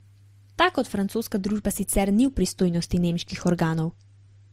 Ta kot francoska družba sicer ni v pristojnosti nemških organov.